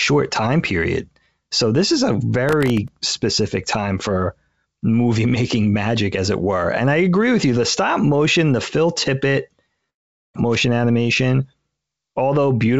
short time period. So this is a very specific time for movie making magic as it were. And I agree with you the stop motion, the Phil Tippett motion animation, although